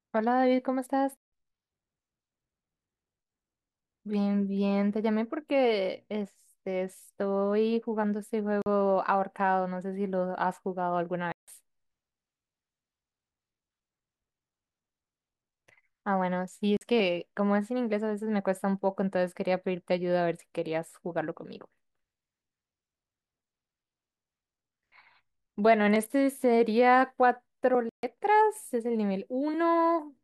Hola David, ¿cómo estás? Bien, bien, te llamé porque este, estoy jugando este juego ahorcado, no sé si lo has jugado alguna vez. Ah, bueno, sí, es que como es en inglés a veces me cuesta un poco, entonces quería pedirte ayuda a ver si querías jugarlo conmigo. Bueno, en este sería cuatro letras, es el nivel uno,